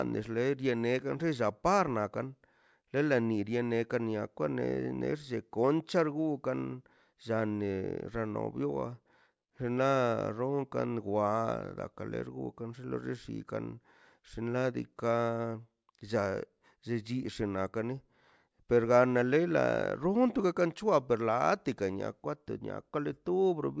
ḻande xḻe dyene negue pellan par naꞌ kan rele nie die ne ka nia kon ne nerlle koncha rgugan llane xano biua xenaa xronka ngwa gakan ḻe rguga xḻague lli kan xllin ḻa diikaꞌ lla llichiga kani per gana ḻe ḻa rruntuga kan c̱hua per latika' nia kwatə nia kaḻe to bro